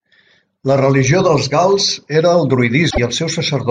La religió dels gals era el druïdisme i els seus sacerdots